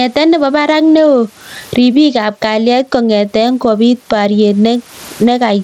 nepo parak neo ripik ap kalyet kongete kopit pariet nekaitit